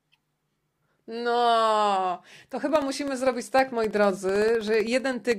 No, to chyba musimy zrobić tak, moi drodzy, że jeden